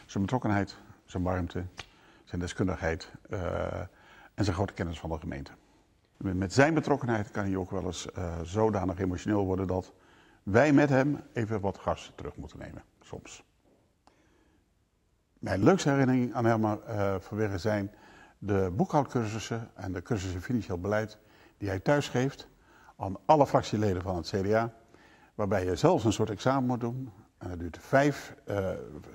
zijn betrokkenheid, zijn warmte, zijn deskundigheid en zijn grote kennis van de gemeente. Met zijn betrokkenheid kan hij ook wel eens zodanig emotioneel worden dat wij met hem even wat gas terug moeten nemen, soms. Mijn leukste herinnering aan Herman eh, van Verweggen zijn de boekhoudcursussen en de cursussen financieel beleid die hij thuis geeft aan alle fractieleden van het CDA. Waarbij je zelfs een soort examen moet doen. En dat duurt vijf, eh,